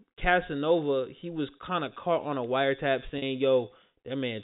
Casanova, he was kind of caught on a wiretap saying, yo, that man